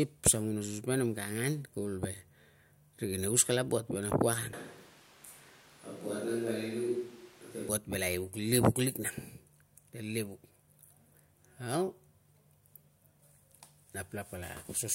sangu na susupen, nemka angan kuvul ve ri kila buat ve. Ka buat nang vali lu, ate buat velai vuk livuk lik nang, livuk. Au, laplap kala poso